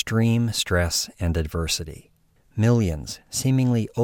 extreme stress and adversity. Millions, seemingly